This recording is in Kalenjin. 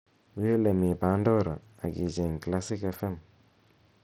wii olemi pandora ak icheng' classic f.m